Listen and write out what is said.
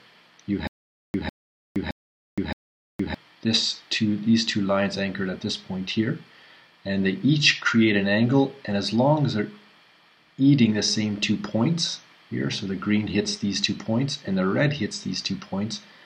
you this two, these two lines anchored at this point here. And they each create an angle, and as long as they're eating the same two points here, so the green hits these two points and the red hits these two points,